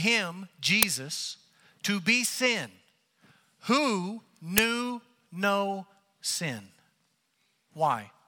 him, Jesus, to be sin, who knew no sin." Why?